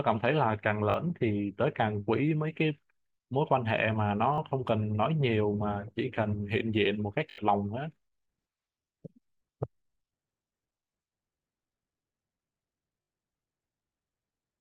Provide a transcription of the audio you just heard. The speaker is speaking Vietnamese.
cảm thấy là càng lớn thì tớ càng quý mấy cái mối quan hệ mà nó không cần nói nhiều mà chỉ cần hiện diện một cách thật lòng á